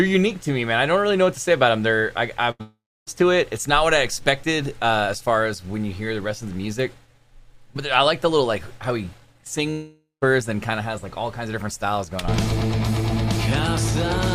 unique to me, man. I don't really know what to say about them. They're I, am used to it. It's not what I expected uh, as far as when you hear the rest of the music, but I like the little like how he sings whispers then kind of has like all kinds of different styles going on.